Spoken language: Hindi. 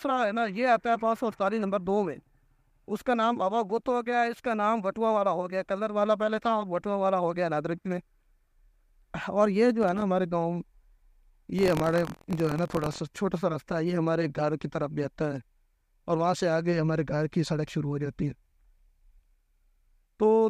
दूसरा है ना ये आता है पाँच सौ अड़तालीस नंबर दो में उसका नाम बाबा गुत हो गया इसका नाम वटुआ वाला हो गया कलर वाला पहले था और वटुआ वाला हो गया नादरक में और ये जो है ना हमारे गाँव ये हमारे जो है ना थोड़ा सा छोटा सा रास्ता है ये हमारे घर की तरफ भी आता है और वहाँ से आगे हमारे घर की सड़क शुरू हो जाती है तो